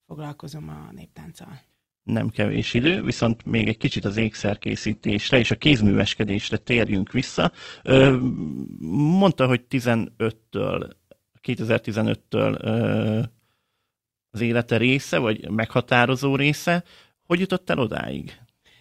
foglalkozom a néptánccal nem kevés idő, viszont még egy kicsit az ékszerkészítésre és a kézműveskedésre térjünk vissza. Mondta, hogy 15-től, 2015-től az élete része, vagy meghatározó része. Hogy jutott el odáig?